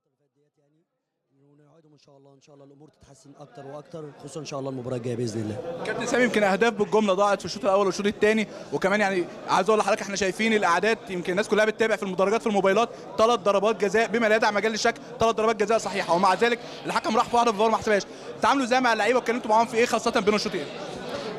اللي فاتت ديت يعني ونعيدهم ان شاء الله ان شاء الله الامور تتحسن اكتر واكتر خصوصا ان شاء الله المباراه الجايه باذن الله. كابتن سامي يمكن اهداف بالجمله ضاعت في الشوط الاول والشوط الثاني وكمان يعني عايز اقول لحضرتك احنا شايفين الاعداد يمكن الناس كلها بتتابع في المدرجات في الموبايلات ثلاث ضربات جزاء بما لا يدع مجال للشك ثلاث ضربات جزاء صحيحه ومع ذلك الحكم راح في واحده في الفار ما حسبهاش تعاملوا ازاي مع اللعيبه واتكلمتوا معاهم في ايه خاصه بين الشوطين؟